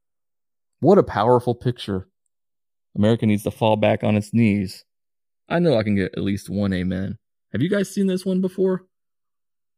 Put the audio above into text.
What a powerful picture. America needs to fall back on its knees. I know I can get at least one amen. Have you guys seen this one before?